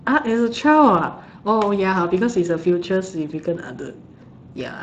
ah as a child ah oh ya because he is a future significant other ya